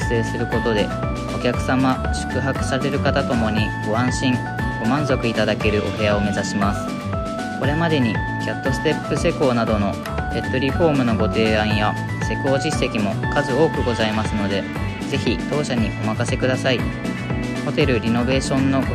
成することでお客様宿泊される方ともにご安心ご満足いただけるお部屋を目指しますこれまでにキャットステップ施工などのペットリフォームのご提案や施工実績も数多くございますのでぜひ当社にお任せくださいホテルリノベーションのご